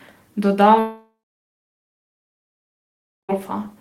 Dodal golfa.